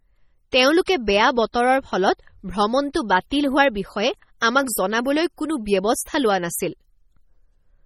তেওঁলোকে বেয়া বতৰৰ ফলত ভ্ৰমণটো বাতিল হোৱাৰ বিষয়ে আমাক জনাবলৈ কোনো ব্যৱস্থা লোৱা নাছিল।